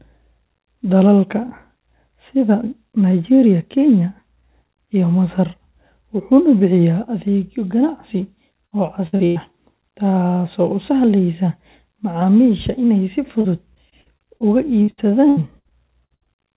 dalalka sida Nigeria, Kenya, iyo Masar, wuxuuna bixiyaa adeegyo ganacsi oo casri ah, taasoo u sahlaysa macaamiisha inay si fudud uga iibsadaan